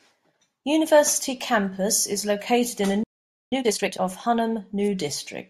University campus is located in a new district of Hunnan New District.